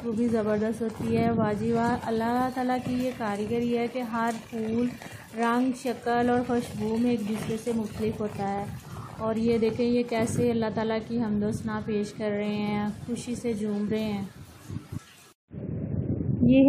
भी ज़बरदस्त होती है वाजी वाह अल्लाह ताला की ये कारीगरी है कि हर फूल रंग शक्ल और खुशबू में एक दूसरे से मुख्तफ़ होता है और ये देखें ये कैसे अल्लाह ताला की हमदोसना पेश कर रहे हैं खुशी से झूम रहे हैं ये